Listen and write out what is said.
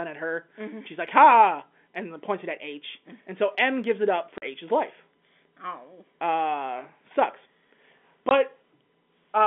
at her. Mm-hmm. She's like ha, and points it at H, mm-hmm. and so M gives it up for H's life. Oh, uh, sucks. But